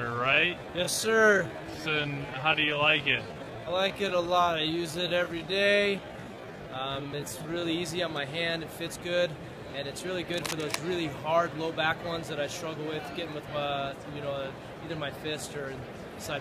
right? Yes, sir. So how do you like it? I like it a lot. I use it every day. Um, it's really easy on my hand. It fits good, and it's really good for those really hard low back ones that I struggle with getting with, uh, you know, either my fist or side